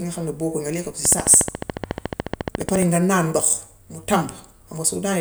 nga xam ne bokkul nga lekk ko si saas ba pare nga naan ndox mu tàng. Xam nga su naanee